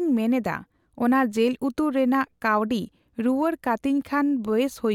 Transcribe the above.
ᱢᱮᱱ ᱮᱫᱟ ᱚᱱᱟ ᱡᱤᱞ ᱩᱛᱩ ᱨᱮᱱᱟᱜ ᱠᱟᱣᱰᱤ ᱨᱩᱣᱟᱹᱲ ᱠᱟᱹᱛᱤᱧ ᱠᱷᱟᱱ ᱵᱮᱥ ᱦᱩᱭ